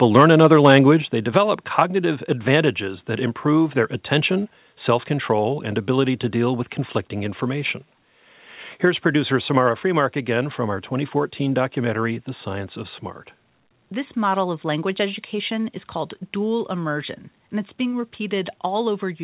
learn another language, they develop cognitive advantages that improve their attention, self control, and ability to deal with conflicting information. Here's producer Samara Freemark again from our 2014 documentary, The Science of Smart. This model of language education is called dual immersion, and it's being repeated all over